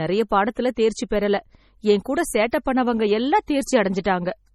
நெறைய பாடத்துல தேர்ச்சி பெறல, என் கூட சேட்ட பண்ணவங்க எல்லாம் தேர்ச்சி அடஞ்சுட்டாங்க.